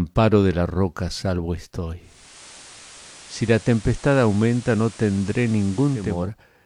amparo de la roca salvo estoy. Si la tempestad aumenta no tendré ningún temor,